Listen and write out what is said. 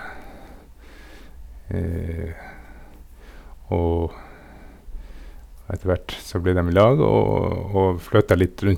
og Og etter hvert så ble dem i lag og og flytta litt rundt